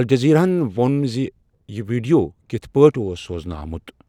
Al Jazeera ہن وون زِ یہِ ویٖڈِیو کِتھ پٲٹھۍ اوس سوزنہٕ آمُت۔